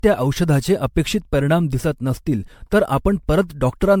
त्या औषधाचे अपेक्षित परिणाम दिसत नसतील तर आपण परत डॉक्टरांकडे